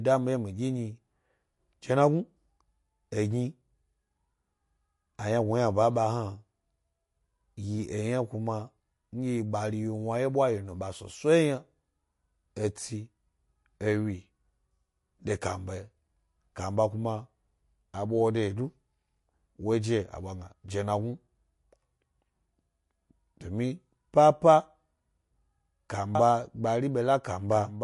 da mi wye mi dyi nyi jenagnu, egni kuma ndye gbari yi wna wyebwa yi nu ba sosai yna, etsi ewyi, de kamaba yi kamba kuma a bwa wo de yi du wo je a bwa gna jenagenur. Domi papa, kamba gbari be la kamaba